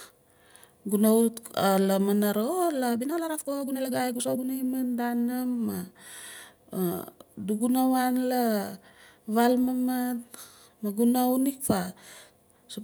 guna wut lamanar xo la bina ka laroof ko guna lagaai gu soxot guna himin daanim ma adu guna wan laa vaal mumut maguna uniq faa?